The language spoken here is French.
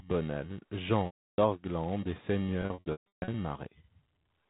Carbonnel, Jean d'Orglandes et seigneur de Plain-Marais.